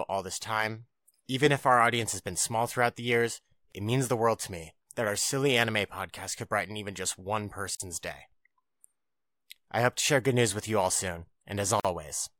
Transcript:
all this time. Even if our audience has been small throughout the years, it means the world to me that our silly anime podcast could brighten even just one person's day. I hope to share good news with you all soon, and as always,